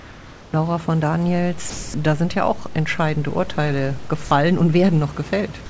Laura von Daniels, da sind ja auch entscheidende Urteile gefallen und werden noch gefällt.